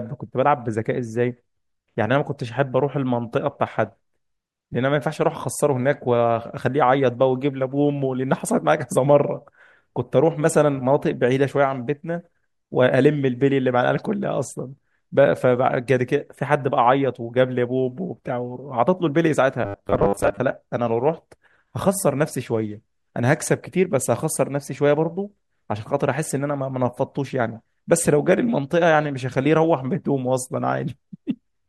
كنت بلعب بذكاء ازاي يعني انا ما كنتش احب اروح المنطقه بتاع حد لان انا ما ينفعش اروح اخسره هناك واخليه يعيط بقى ويجيب لابوه وامه لان حصلت معايا كذا مره كنت اروح مثلا مناطق بعيده شويه عن بيتنا والم البلي اللي مع العيال كلها اصلا بقى فبعد كده في حد بقى عيط وجاب لي ابوه وأمه وبتاع وعطت له البلي ساعتها قررت ساعتها لا انا لو رحت هخسر نفسي شويه انا هكسب كتير بس هخسر نفسي شويه برضه عشان خاطر احس ان انا ما ما نفضتوش يعني بس لو جاري المنطقه يعني مش هخليه يروح بهدومه اصلا عادي